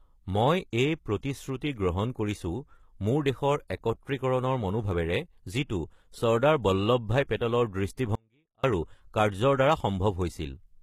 "মই এই প্ৰতিশ্ৰুতি গ্ৰহণ কৰিছো মোৰ দেশৰ একত্ৰীকৰণৰ মনোভাৱেৰে যিটো চৰ্দাৰ বল্লভ ভাই পেটেলৰ দৃষ্টিভংগী আৰু কাৰ্য্যৰ দ্বাৰা সম্ভৱ হৈছিল।"